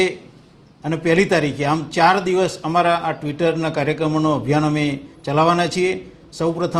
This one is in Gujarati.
અને પહેલી તારીખે આમ ચાર દિવસ અમારા આ ટ્વિટરના કાર્યક્રમોનો અભિયાન અમે ચલાવવાના છીએ સૌપ્રથમ